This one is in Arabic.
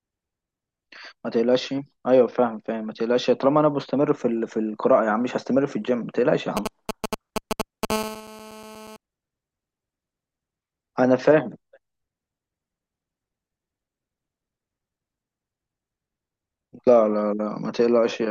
ما تقلقش ايوه فاهم فاهم ما تقلقش طالما انا مستمر في ال... في القراءه يا عم مش هستمر في الجيم ما تقلقش يا عم انا فاهم لا لا لا ما تقلقش